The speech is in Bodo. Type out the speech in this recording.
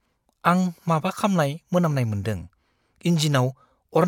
आं माबा खामनाय मोनामनाय मोन्दों। इन्जिनआव अर